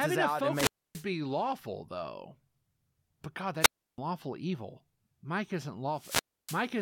out and be lawful though. But God, that'd lawful evil. Mike isn't lawful.